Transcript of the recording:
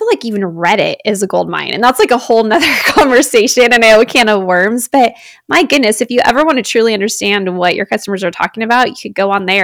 like even Reddit is a gold mine. And that's like a whole nother conversation and a can of worms. But my goodness, if you ever want to truly understand what your customers are talking about, you could go on there